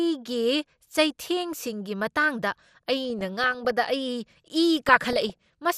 ꯑꯩꯒꯤ ꯆꯩꯊꯦꯡꯁꯤꯡꯒꯤ ꯃꯇꯥꯡꯗ ꯑꯩꯅ ꯉꯥꯡꯕꯗ ꯑꯩ ꯏ ꯀꯥꯈꯠꯂꯛꯢ꯫